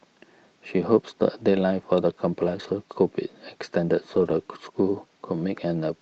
she hopes the deadline for the compliance could be extended so the school could make an